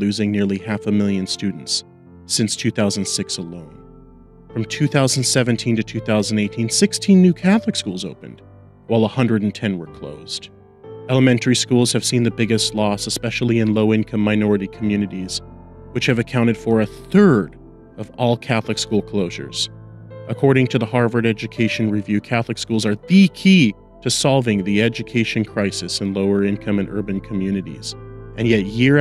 losing nearly half a million students since 2006 alone. From 2017 to 2018, 16 new Catholic schools opened, while 110 were closed. Elementary schools have seen the biggest loss, especially in low income minority communities, which have accounted for a third of all Catholic school closures. According to the Harvard Education Review, Catholic schools are the key to solving the education crisis in lower income and urban communities. And yet, year